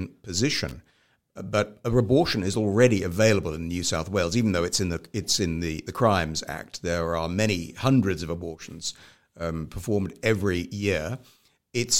position. Uh, but abortion is already available in New South Wales, even though it's in the it's in the, the Crimes Act. There are many hundreds of abortions um, performed every year it's